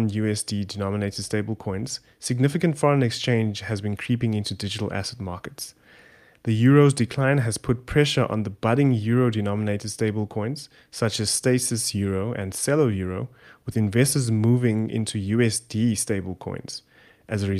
USD denominated stablecoins, significant foreign exchange has been creeping into digital asset markets. The euro's decline has put pressure on the budding euro denominated stablecoins, such as Stasis Euro and Celo Euro, with investors moving into USD stablecoins as a